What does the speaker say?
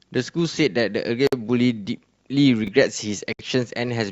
the school said that the alleged bully deeply regrets his actions and has